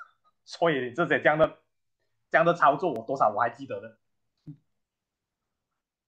所以这些这样的这样的操作，我多少我还记得的。